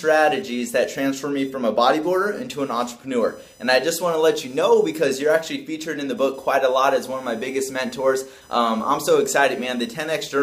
Strategies That Transform Me from a Bodybuilder into an Entrepreneur. And I just want to let you know because you're actually featured in the book quite a lot as one of my biggest mentors. Um, I'm so excited, man. The 10X